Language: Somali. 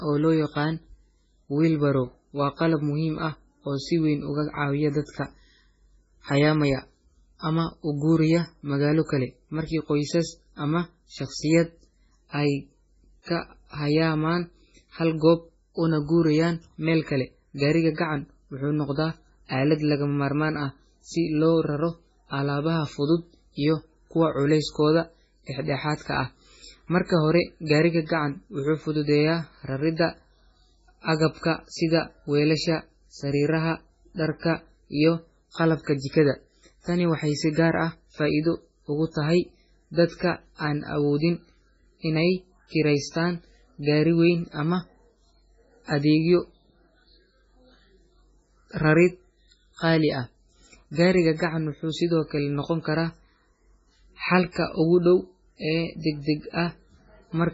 oo loo yaqaan wheelbarrow, waa qalab muhiim ah oo si weyn uga caawiya dadka hayaamaya ama u guuraya magaalo kale. Markii qoysas ama shaqsiyaad ay ka hayaamaan hal goob una guurayaan meel kale, gaariga gacan wuxuu noqdaa aalad lagama maarmaan ah si loo raro alaabaha fudud iyo kuwa culeyskooda dhexdhexaadka ah. Marka hore, gaariga gacan wuxuu fududeeyaa raridda agabka sida weelasha, sariiraha, dharka, iyo qalabka jikada. Tani waxay si gaar ah faa’iido ugu tahay dadka aan awoodin inay kireystaan gaari weyn ama adeegyo rarid qaali ah. Gaariga gacan wuxuu sidoo kale noqon karaa xalka ugu dhow ee degdeg ah